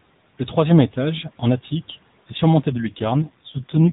Le troisième étage, en attique, est surmonté de lucarnes soutenues par